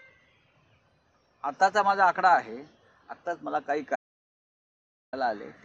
आत्ताचा माझा आकडा आहे आत्ताच मला काही भेटायला आले